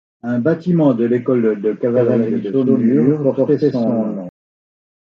Un batiment de l'Ecole de cavalerie de Saumur portait son nom.